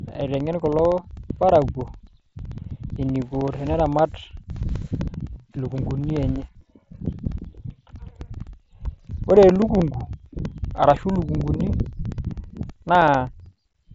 aiteng'en kulo parakuo eniko teneramat ilukunguni enye, ore elukungu arashu ilukunguni naa